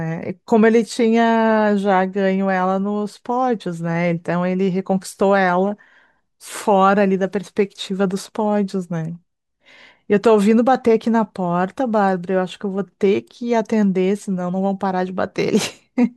né? E Como ele tinha já ganho ela nos pódios, né? Então ele reconquistou ela fora ali da perspectiva dos pódios, né? Eu tô ouvindo bater aqui na porta, Bárbara. Eu acho que eu vou ter que atender, senão não vão parar de bater ali.